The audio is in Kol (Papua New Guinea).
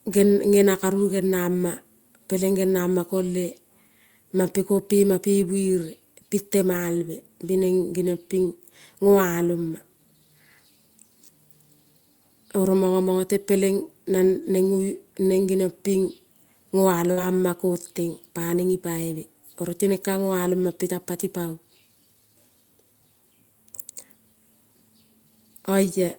Gen nena karu geniama pelen geniama kon le ma pe kon pema pe buere, ping temalbe binen genion pin noaloma. Oro mono mono ten pelen nengenion pin noalo ama kon ten panen nipaibe oro tinen ka noalo mape tang paon,